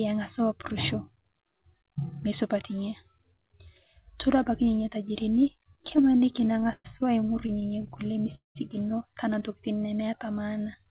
aing'asu apurushoo mesupatie. Itodua abaki ninyee ltaajirini kemaaniki aing'urr nkulee misikinoo tana ntokiin nemeeta maana